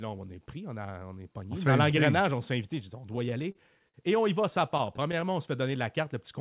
là, on est pris, on, a, on est pogné. On Dans l'engrenage, on se fait inviter. on doit y aller. Et on y va, sa part. Premièrement, on se fait donner la carte, le petit